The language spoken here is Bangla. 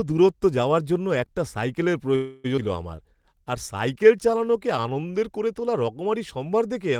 দূরত্ব যাওয়ার জন্য একটা সাইকেলের প্রয়োজন ছিল আমার, আর সাইকেল চালানোকে আনন্দের করে তোলা রকমারি সম্ভার দেখে